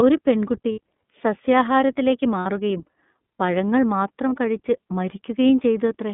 ഒരു പെൺകുട്ടി സസ്യാഹാരത്തിലേക്ക് മാറുകയും പഴങ്ങൾ മാത്രം കഴിച്ച് മരിക്കുകയും ചെയ്തു അത്രേ.